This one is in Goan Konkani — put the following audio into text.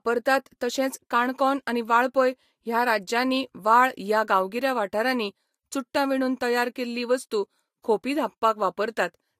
वापरतात तशेंच काणकोण आनी वाळपय ह्या राज्यांनी वाळ ह्या गांवगिऱ्या वाठारांनी चुडटां विणुन तयार केल्ली वस्तू खोपी धांपपाक वापरतात